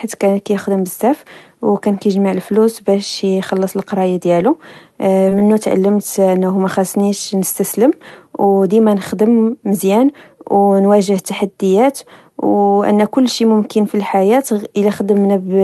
حيث كان كخدم بزاف وكان كجمع الفلوس باش يخلص القرايا ديالو، منو تعلمت أنه ما خاصنيش نستسلم وديما نخدم مزيان أو نواجه التحديات أو أن كلشي ممكن في الحياة إلا خدمنا